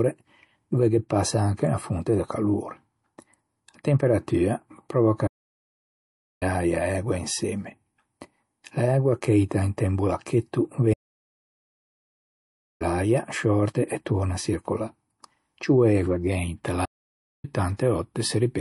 dove ghe passa anche unna fonte de calore. A temperatua a pròvoca äia e ægua insemme. L'ægua cheita inte un bollacchetto a vëgne l'äia a sciòrte e torna à çircolâ. Ciù ægua gh'é inte l'äia ciù tante òtte se ripete